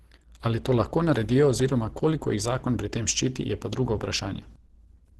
Ali to lahko naredijo oziroma koliko jih zakon pri tem ščiti, je pa drugo vprašanje.